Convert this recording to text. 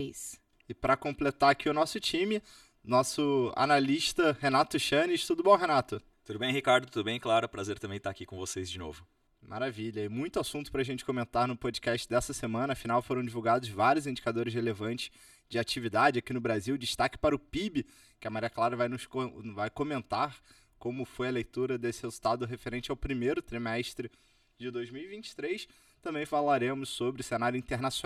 vocês. E para completar aqui o nosso time, nosso analista Renato Chanes. Tudo bom, Renato? Tudo bem, Ricardo? Tudo bem, Clara? Prazer também estar aqui com vocês de novo. Maravilha, e muito assunto para a gente comentar no podcast dessa semana. Afinal, foram divulgados vários indicadores relevantes de atividade aqui no Brasil. Destaque para o PIB, que a Maria Clara vai, nos vai comentar como foi a leitura desse resultado referente ao primeiro trimestre de 2023. Também falaremos sobre cenário internacional,